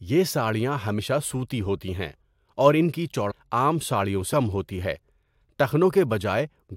یہ ساڑیاں ہمیشہ سوتی ہوتی ہیں اور ان کی چوڑائی عام ساڑیوں سے کم ہوتی ہے، ٹخنوں کے بجائے